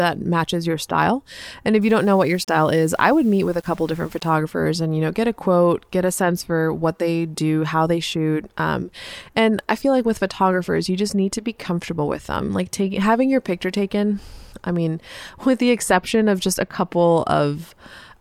that matches your style. And if you don't know what your style is, I would meet with a couple different photographers and, you know, get a quote, get a sense for what they do, how they shoot. Um, and I feel like with photographers, you just need to be comfortable with them. Like, taking having your picture taken, I mean, with the exception of just a couple of,